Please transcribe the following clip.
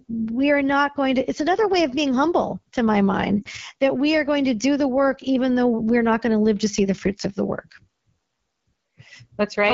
we are not going to. It's another way of being humble, to my mind, that we are going to do the work even though we're not going to live to see the fruits of the work. That's right.